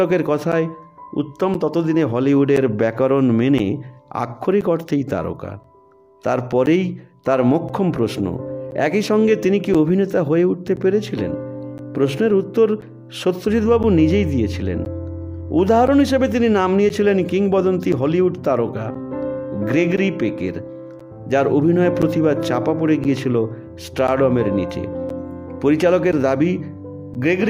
কথায় উত্তম ততদিনে হলিউডের ব্যাকরণ মেনে আক্ষরিক অর্থেই তারকা তারপরেই তার মক্ষম প্রশ্ন একই সঙ্গে তিনি কি অভিনেতা হয়ে উঠতে পেরেছিলেন প্রশ্নের উত্তর সত্যজিৎবাবু নিজেই দিয়েছিলেন উদাহরণ হিসেবে তিনি নাম নিয়েছিলেন কিংবদন্তি হলিউড তারকা গ্রেগরি পেকের যার অভিনয় প্রতিভা চাপা পড়ে গিয়েছিল স্টারডমের নিচে পরিচালকের দাবি গ্রেগরি